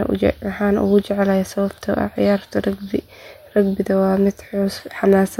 waxaan ugu jecelahay sababtoo ah ciyaarta rugby-du waa mid xamaasad